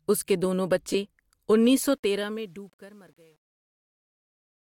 اس کے دونوں بچے انیس سو تیرہ میں ڈوب کر مر گئے۔